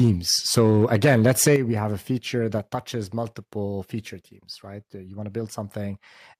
teams? So again, let's say we have a feature that touches multiple feature teams, right? Uh, you want to build something,